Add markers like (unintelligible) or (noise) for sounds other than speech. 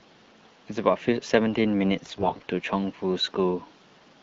it's about (unintelligible) seventeen minutes' walk to Chongfu School